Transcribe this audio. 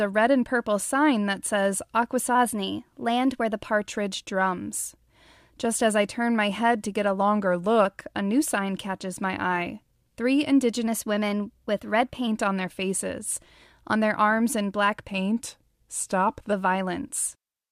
a red and purple sign that says Akwesasne, land where the partridge drums. Just as I turn my head to get a longer look, a new sign catches my eye. Three indigenous women with red paint on their faces, on their arms in black paint, Stop the Violence.